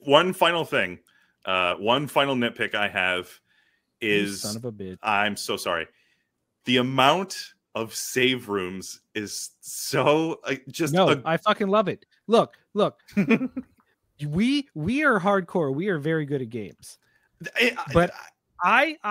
One final thing, uh, one final nitpick I have is you son of a bitch. I'm so sorry. The amount of save rooms is so uh, just no. A... I fucking love it. Look, look. we we are hardcore. We are very good at games. I, but I